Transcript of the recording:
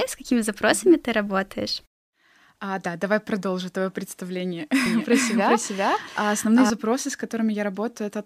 с какими запросами ты работаешь? А, да, давай продолжу твое представление про себя. А основные запросы, с которыми я работаю, это